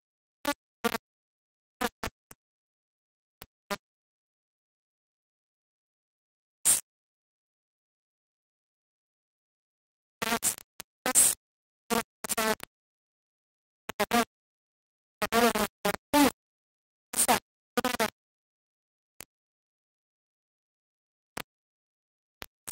niŋ yee kuuroo bondi bii woo mbinaa kuurool la ibe jiioo biila yaa ke waarol kono ye siila ye faanoo bula jioo kono yaa kuu foo aye seniyaa fess bii lee ordissaweloo naata feŋko ye omool naata kotoloo nata bare kunuŋ, ňiŋ saafinoo kiliŋ dammaa nka tara sorale wola siwoo lem ňiŋu aduŋ niŋ ŋaa niŋ ŋaa soto na feŋool si